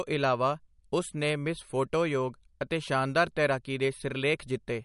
ਇਲਾਵਾ, ਉਸ ਨੇ ਮਿਸ ਫੋਟੋ ਯੋਗ ਅਤੇ ਸ਼ਾਨਦਾਰ ਤੈਰਾਕੀ ਦੇ ਸਿਰਲੇਖ ਜਿੱਤੇ।